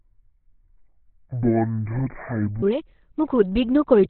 বন্ধ ঠাইবোৰে মোক উদ্বিগ্ন কৰি